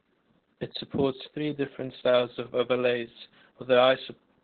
It supports three different styles of overlays, although I